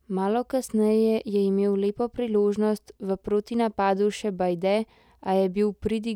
Malo kasneje je imel lepo priložnost v protinapadu še Bajde, a je bil Pridigar